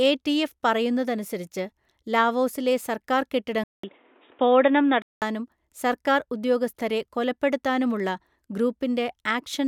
ATF പറയുന്നതനുസരിച്ച്, ലാവോസിലെ സർക്കാർ കെട്ടിടങ്ങളിൽ സ്‌ഫോടനം നടത്താനും സർക്കാർ ഉദ്യോഗസ്ഥരെ കൊലപ്പെടുത്താനുമുള്ള ഗ്രൂപ്പിൻ്റെ 'ആക്ഷൻ